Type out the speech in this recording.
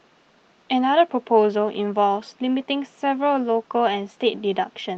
another proposal involves limiting several local and state deductions